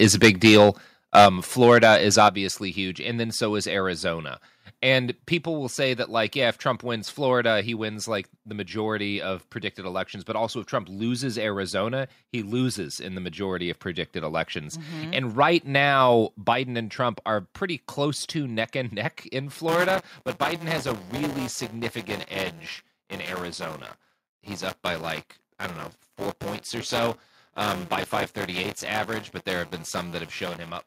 is a big deal. Um, Florida is obviously huge, and then so is Arizona. And people will say that, like, yeah, if Trump wins Florida, he wins like the majority of predicted elections. But also, if Trump loses Arizona, he loses in the majority of predicted elections. Mm-hmm. And right now, Biden and Trump are pretty close to neck and neck in Florida, but Biden has a really significant edge in Arizona. He's up by like I don't know, four points or so um, by 538's average, but there have been some that have shown him up